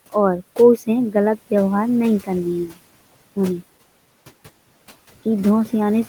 और कौउ से गलत व्यवहार नहीं करने आये उन्हे। ई धौसियाने से